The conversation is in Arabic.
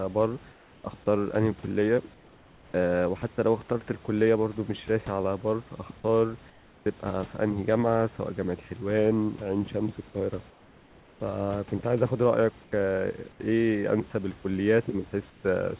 بر اختار انهي كليه آه، وحتى لو اخترت الكليه برضو مش راسي على بر اختار تبقى في انهي جامعه سواء جامعه حلوان عين شمس القاهره فكنت عايز اخد رايك آه، ايه انسب الكليات من حيث آه،